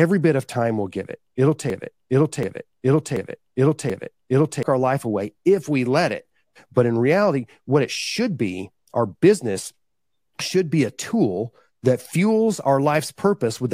every bit of time we'll give it it'll take our life away if we let it but in reality what it should be our business should be a tool that fuels our life's purpose with